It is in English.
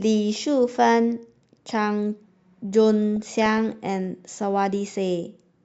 Lee Shu Fen Chua Joon Siang and Saiedah Said